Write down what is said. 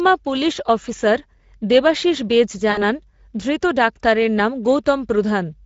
পুলিশঅফিসারদেবাশিস বেজজানানধৃত ডাক্তারের নামগৌতম প্রধান